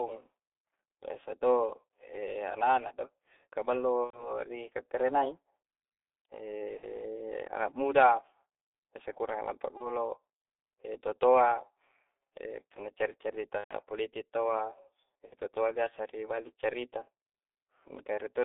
biasa to', e ana'-ana' do. Ka balla ri kakkarenai. anak muda, biasa kuurang a'lampa golo', e tutoa, e punna cari-carita politi' taua. tutoa biasa ri bali ccarita. Ka rie' ttodo